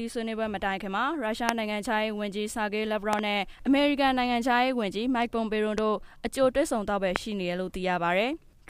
ီးဆွေးနွေးပွဲမတိုင်ခင်မှာရုရှားနိုင်ငံခြားရေးဝန်ကြီးဆာဂေးလက်ဗရော့နဲ့အမေရိကန်နိုင်ငံခြားရေးဝန်ကြီးမိုက်ပွန်ပေရွန်တို့အကြိုတွေ့ဆုံတော့ပဲရှိနေတယ်လို့သိရပါဗျ။